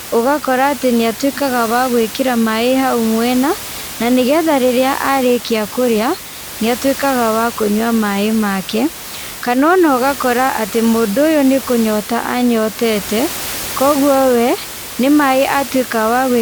ũgakora atĩ nĩatuĩkaga wa gwĩkĩra maĩ hau mwena, na nĩgetha rĩrĩa arĩkia kũrĩa, nĩtuĩkaga wa kũnyua maĩ make, kana ona ũgakora atĩ mũndũ ũyũ nĩkũnyota anyotete, koguo we, nĩmaĩ atuĩka wa